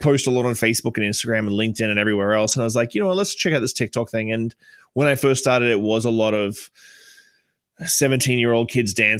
post a lot on Facebook and Instagram and LinkedIn and everywhere else. And I was like, you know what, let's check out this TikTok thing. And when I first started, it was a lot of 17 year old kids dancing